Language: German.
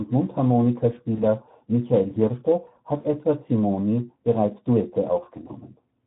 und Mundharmonika-Spieler Michael Hirte hat Edward Simoni bereits Duette aufgenommen.